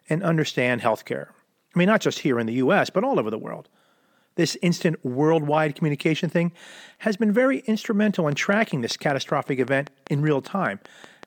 and understand healthcare. I mean, not just here in the US, but all over the world. This instant worldwide communication thing has been very instrumental in tracking this catastrophic event in real time.